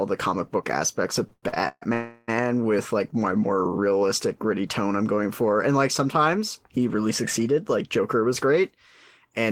the comic book aspects of Batman with like my more realistic, gritty tone I'm going for? And like sometimes he really succeeded. Like Joker was great, and